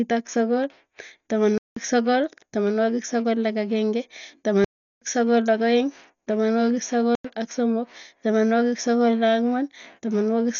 ak sokol, tamanwagik sokol, tamanwagik sokol ak ageng'e, tamanwagik sokol ak aeng, tamanwagik sokol ak somok, tamanwagik sokol ak anwan, tamanwagik tamanwagik